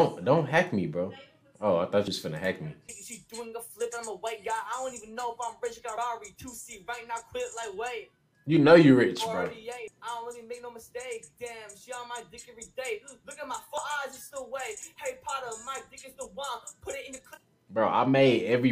don't don't hack me, bro. Oh, I thought was finna hack me. She doing a flip, I'm away, y'all. you all i do not even know if I'm rich. got Rari, 2C, right now quit like You know you rich, bro. I don't really make no mistake. Damn, she on my dick every day. Look at my four eyes, it's way. Potter, my dick is the one. Put it in the clip. Bro, I made